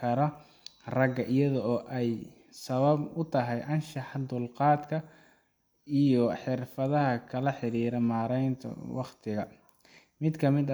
kara ragga, iyadoo ay sabab u tahay anshaxa, dulqaadka iyo xirfadaha la xiriira maareynta wakhtiga. Mid ka mid